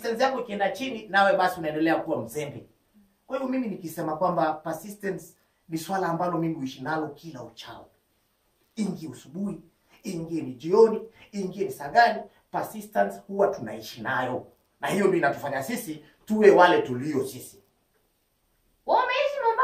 yako ikienda chini, nawe basi unaendelea kuwa mzembe. Kwa hiyo mimi nikisema kwamba persistence ni swala ambalo mimi huishi nalo kila uchao, ingie usubuhi, ingie ni jioni, ingie ni sagani, persistence huwa tunaishi nayo na hiyo ndio inatufanya sisi tuwe wale tulio sisi. Wewe umeishi